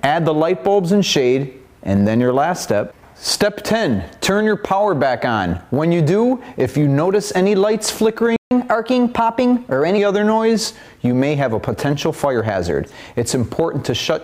add the light bulbs and shade, and then your last step, Step 10, turn your power back on. When you do, if you notice any lights flickering, arcing, popping, or any other noise, you may have a potential fire hazard. It's important to shut